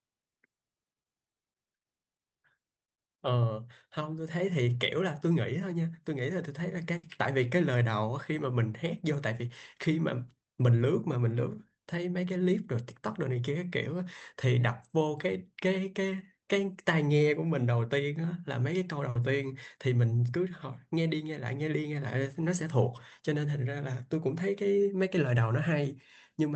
Ờ, không tôi thấy thì kiểu là tôi nghĩ thôi nha tôi nghĩ là tôi thấy là cái tại vì cái lời đầu á, khi mà mình hét vô tại vì khi mà mình lướt mà mình lướt thấy mấy cái clip rồi TikTok rồi này kia cái kiểu á, thì đập vô cái cái cái cái tai nghe của mình đầu tiên á, là mấy cái câu đầu tiên thì mình cứ hỏi, nghe đi nghe lại nghe đi nghe lại nó sẽ thuộc cho nên thành ra là tôi cũng thấy cái mấy cái lời đầu nó hay nhưng